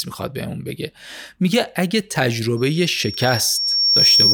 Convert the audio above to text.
میخواد بهمون بگه میگه اگه تجربه شکست داشته